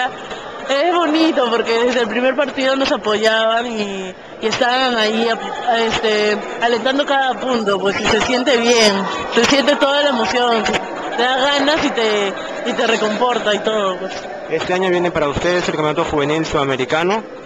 es bonito porque desde el primer partido nos apoyaban y, estaban ahí este, alentando cada punto, pues se siente bien, se siente toda la emoción, te da ganas y te, te recomporta y todo. Pues. Este año viene para ustedes el Campeonato Juvenil Sudamericano.